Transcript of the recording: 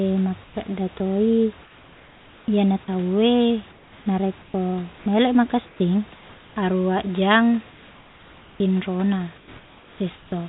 makkekda to i iyana tau e narekko maeloi makessing aruaq jang tinrona sisso